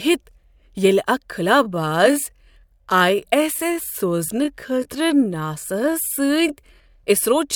بِہِتھ ییٚلہ اکھ خلاباز آیی ایس ایس سوزنہٕ خٲطرٕ ناساہس سۭتۍ اسرو